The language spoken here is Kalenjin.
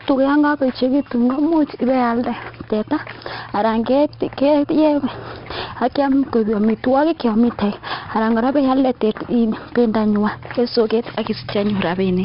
tuga yo kaechekitu komuch kealda teta anan keeny akeam koek amitwokik yomi toek anan kora ialde [iin] bendonywa eng soket akisich anyun rabinik.